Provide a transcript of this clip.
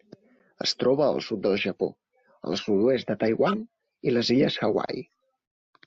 Es troba al sud del Japó, el sud-oest de Taiwan i les Illes Hawaii.